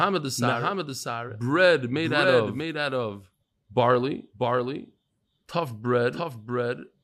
nahamadasare, bread made out of barley, tough bread,